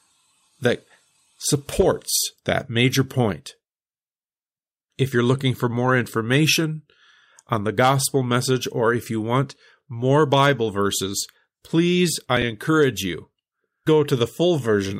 that supports that major point. If you're looking for more information on the gospel message, or if you want more Bible verses, please, I encourage you, go to the full version